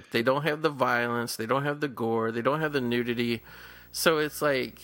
they don't have the violence, they don't have the gore, they don't have the nudity. So it's like,